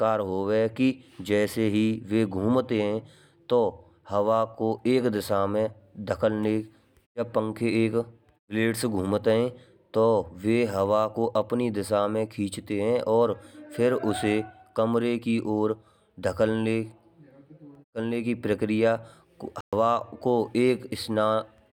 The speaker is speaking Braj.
प्रकार होवे की जैसे ही वे घूमते है तो हवा को एक दिशा मा धकलने या पंखे जब ब्लेड से घूमते है तो वह हवा को अपनी दिशा मा खींचते हैं। फिर उसे कमरे की और धकलने की प्रक्रिया हवा को एक